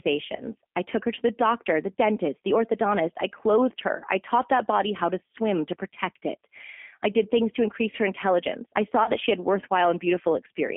immunizations. I took her to the doctor, the dentist, the orthodontist. I clothed her. I taught that body how to swim to protect it. I did things to increase her intelligence. I saw that she had worthwhile and beautiful